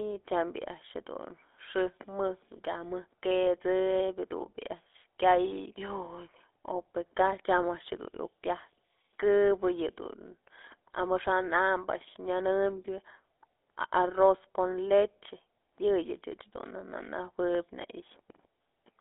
kyaytyam bi'i a'ax jedun xëjk mëjk iuk yaj mëjkësëbyë jadun bi'i a'ax kyay iukë o pë kaj tyam a'ax jedun yaj këbë yëdun amaxa'an ambë a'ax dun nyënënbyë arroz con leche yëyëch dun na najuëb na i'ixë.